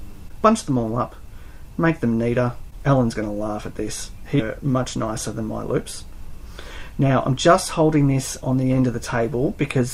Bunch them all up, make them neater. Alan's going to laugh at this. His were much nicer than my loops. Now I'm just holding this on the end of the table because